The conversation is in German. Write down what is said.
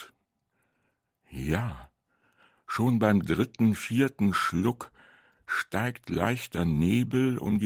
Ja, schon beim dritten, vierten Schluck steigt leichter Nebel um die